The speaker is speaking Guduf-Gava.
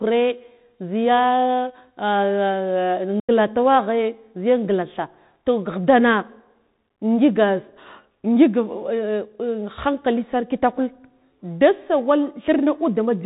kure ziya ngla tuwaghe ziya nglatha toh gih ghidana ngiga ngiga khankali sa kitakul da sawal thlirne ude ma